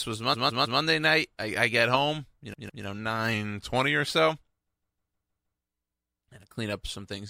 was Monday night. I, I get home, you know, nine twenty or so, and I clean up some things